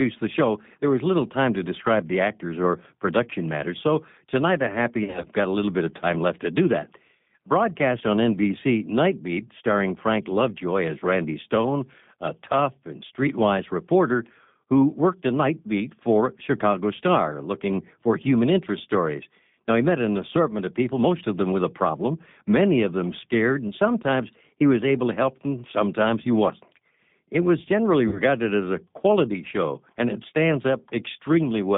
the show, there was little time to describe the actors or production matters, so tonight I'm happy I've got a little bit of time left to do that. Broadcast on NBC, Nightbeat, starring Frank Lovejoy as Randy Stone, a tough and streetwise reporter who worked a night beat for Chicago Star, looking for human interest stories. Now, he met an assortment of people, most of them with a problem, many of them scared, and sometimes he was able to help them, sometimes he wasn't. It was generally regarded as a quality show, and it stands up extremely